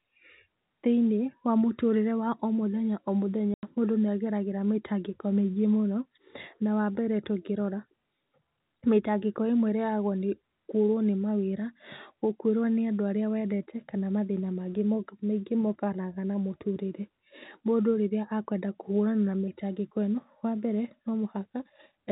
Thĩiniĩ wa mũtũrĩre wa o mũthenya o mũthenya , mũndũ nĩ ageragĩra mĩtangĩko mĩingĩ mũno, nĩ wa mbere tũngĩrora, mĩtangĩko ĩmwe yũkaga nĩ kũrwo nĩ mawĩra, gũkwĩrwo nĩ andũ arĩa wendete kana mangĩ maingĩ mokaga na mũtũrĩre , mũndũ rĩrĩa akwenda kũhũrana na mĩtangĩko ĩno no mũhaka